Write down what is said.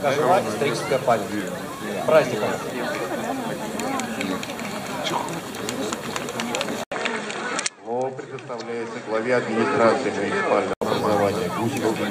пока жива историческая память. Праздником! Слово предоставляется главе администрации муниципального образования Гусевский